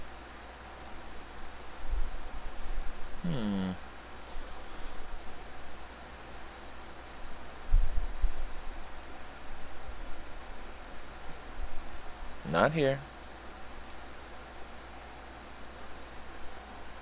Hmm. Not here.